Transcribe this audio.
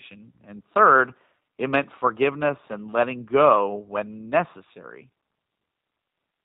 And third, it meant forgiveness and letting go when necessary,